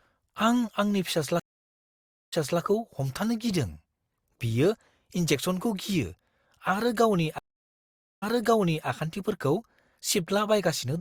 आं आंनि फिसाज्लाखौ हमथानो गिदों, बियो इन्जेक्सनखौ गियो आरो गावनि आखान्थिफोरखौ सिबद्लाबायगासिनो